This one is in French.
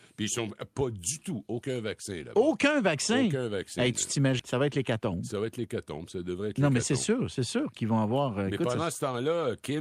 Puis ils sont euh, pas du tout, aucun vaccin. là Aucun vaccin? Aucun vaccin. tu t'imagines, ça va être l'hécatombe. Ça va être l'hécatombe, ça devrait être Non, mais c'est sûr, c'est sûr qu'ils vont avoir... Euh, pendant ce temps-là, Kim,